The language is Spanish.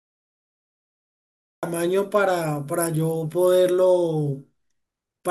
tamaño para, para yo poderlo